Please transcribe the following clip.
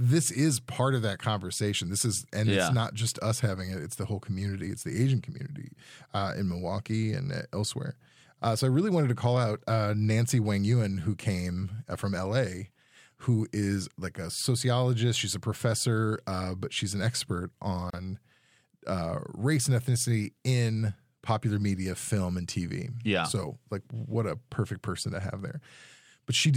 this is part of that conversation. This is, and it's not just us having it. It's the whole community. It's the Asian community uh, in Milwaukee and uh, elsewhere. Uh, so I really wanted to call out uh, Nancy Wang Yuen, who came uh, from LA, who is like a sociologist. She's a professor, but she's an expert on race and ethnicity in popular media, film, and TV. Yeah. So, like, what a perfect person to have there. But she